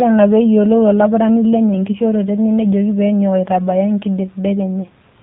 ina peeyiolou olaputani lenye enkishoroto enye nejoki peenyok aitambaya enkidetideti enye